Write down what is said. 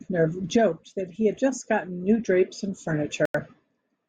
Telpner joked that he had just gotten new drapes and furniture.